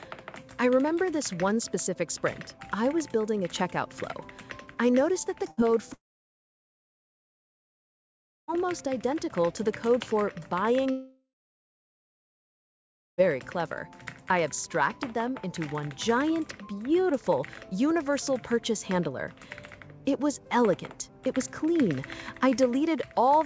I remember this one specific sprint. I was building a checkout flow. I noticed that the code for almost identical to the code for buying very clever. I abstracted them into one giant, beautiful, universal purchase handler. It was elegant. It was clean. I deleted all